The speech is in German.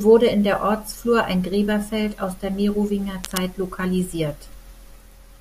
wurde in der Ortsflur ein Gräberfeld aus der Merowingerzeit lokalisiert.